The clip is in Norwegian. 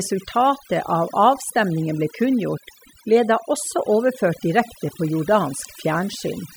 resultatet av avstemningen ble kunngjort, ble da også overført direkte på jordansk fjernsyn.